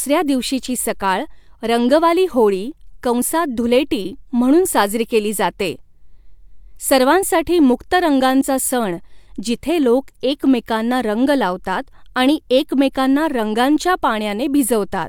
दुसऱ्या दिवशीची सकाळ रंगवाली होळी कंसात धुलेटी म्हणून साजरी केली जाते. सर्वांसाठी मुक्त रंगांचा सण, जिथे लोक एकमेकांना रंग लावतात आणि एकमेकांना रंगांच्या पाण्याने भिजवतात.